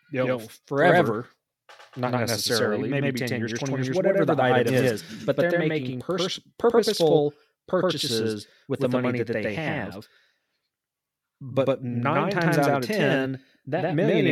you know, forever. Not necessarily, maybe 10 years, 20 years, whatever the item is, but they're making pers- purposeful purchases with the money that they have but nine times out of 10, that millionaire